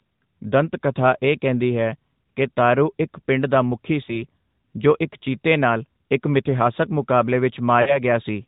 ਦੰਤਕਥਾ ਇਹ ਕਹਿੰਦੀ ਹੈ ਕਿ ਤਾਰੂ ਇੱਕ ਪਿੰਡ ਦਾ ਮੁਖੀ ਸੀ ਜੋ ਇੱਕ ਚੀਤੇ ਨਾਲ ਇੱਕ ਮਿਥਿਹਾਸਕ ਮੁਕਾਬਲੇ ਵਿੱਚ ਮਾਰਿਆ ਗਿਆ ਸੀ।